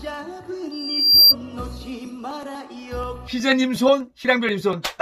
희재님 손, 희랑별님 손